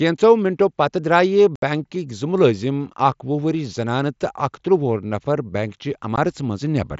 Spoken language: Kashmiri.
کیٚنٛژو مِنٹو پتہٕ، درٛایہِ بیٚنٛکٕکہِ زٕ مُلٲزِم، اَکھ ۄہُ ؤرِش زنانہٕ ، تہٕ اَکھ تٔرہ وُہُر نَفر بیٚنٛکچہِ عمارٕژ منٛزٕ نیٚبَر۔